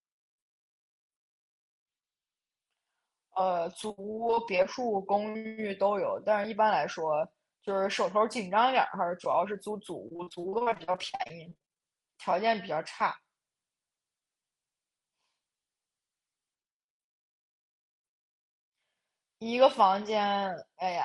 呃，祖屋、别墅、公寓都有，但是一般来说，就是手头紧张一点儿，还是主要是租祖屋。祖屋的话比较便宜，条件比较差，一个房间，哎呀，